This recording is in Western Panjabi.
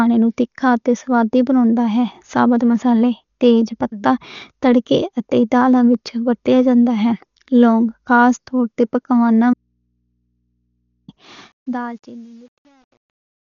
کھانیاں نوں تیکھا تے سواد بنّن دا ہے۔ تیز پتا تڑکے ڈال کے وچ ورتیا جاندا ہے۔ لونگ خاص طور تے پکوان ہے۔ دارچینی وی کُجھ خاص